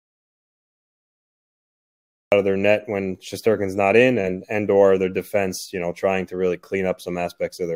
of out of their net when Shesterkin's not in, and and or their defense, you know, trying to really clean up some aspects of their